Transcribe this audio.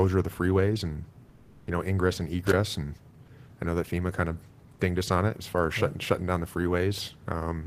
of the freeways and you know ingress and egress, and I know that FEMA kind of dinged us on it as far as shutting right. shutting down the freeways. Um,